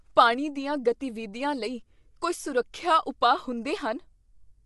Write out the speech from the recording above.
ਪਾਣੀ ਦੀਆਂ ਗਤੀਵਿਧੀਆਂ ਲਈ ਕੋਈ ਸੁਰੱਖਿਆ ਉਪਾਅ ਹੁੰਦੇ ਹਨ?